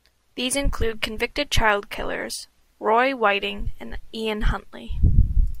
These include convicted child killers Roy Whiting and Ian Huntley.